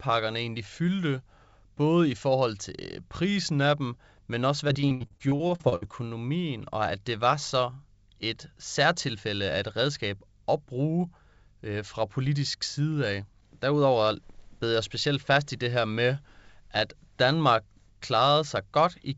egentlig fyldte, både i forhold til prisen af dem, men også hvad de egentlig gjorde for økonomien, og at det var så et særtilfælde af et redskab at bruge øh, fra politisk side af. Derudover blev jeg specielt fast i det her med, at Danmark klarede sig godt